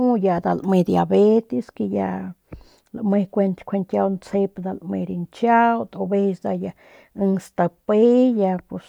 ya nda lame diabetes que ya nda lamenjuande kiaun nda tsjep nda lame ranchiaut o aveces ya in stape ya pus